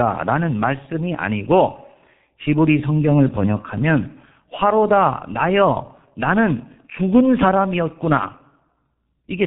되었다라는 말씀이 아니고 히브리 성경을 번역하면 화로다 나여 나는 죽은 사람이었구나. 이게